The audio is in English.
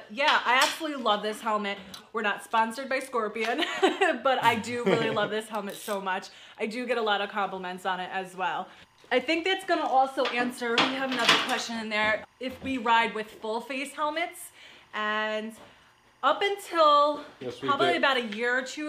yeah, I absolutely love this helmet. We're not sponsored by Scorpion, but I do really love this helmet so much. I do get a lot of compliments on it as well. I think that's gonna also answer, we have another question in there, if we ride with full face helmets. And up until yes, probably did. about a year or two